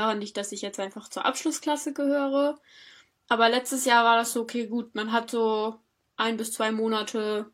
daran liegt, dass ich jetzt einfach zur Abschlussklasse gehöre. Aber letztes Jahr war das so, okay, gut, man hat so ein bis zwei Monate